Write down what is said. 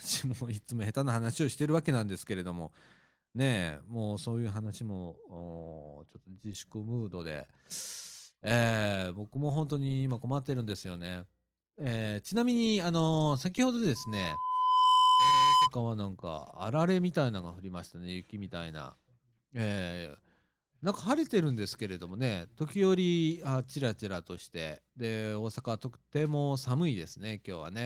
話もいつも下手な話をしてるわけなんですけれども、ねえ、もうそういう話も、ちょっと自粛ムードで、えー、僕も本当に今困ってるんですよね。えー、ちなみに、あのー、先ほどですね、えー、大阪はなんか、あられみたいなのが降りましたね、雪みたいな。えー、なんか晴れてるんですけれどもね、時折、あちらちらとして、で、大阪はとても寒いですね、今日はね。